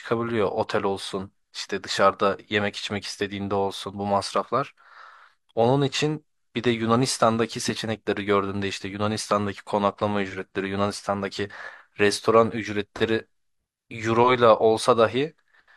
çıkabiliyor. Otel olsun, işte dışarıda yemek içmek istediğinde olsun bu masraflar. Onun için bir de Yunanistan'daki seçenekleri gördüğümde işte Yunanistan'daki konaklama ücretleri, Yunanistan'daki restoran ücretleri euro ile olsa dahi